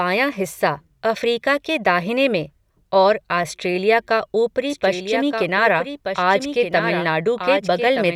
बायाँ हिस्सा, अफ़्रीका के दाहिने में, और आस्ट्रेलिया का ऊपरी पश्चिमी किनारा, आज के तमिलनाडु के बगल में